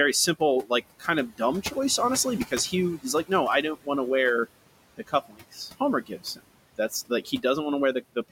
very simple, like kind of dumb choice, honestly, because Hugh is like, no, I don't want to wear the cufflinks Homer gives him. That's like he doesn't want to wear the, the